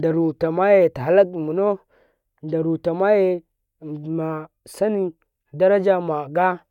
daru ta mamayeta halak daruta maye masani daraja maga